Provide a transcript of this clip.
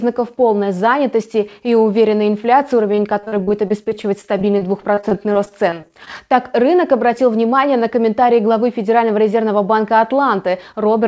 признаков полной занятости и уверенной инфляции, уровень которой будет обеспечивать стабильный двухпроцентный рост цен. Так, рынок обратил внимание на комментарии главы Федерального резервного банка Атланты Роберта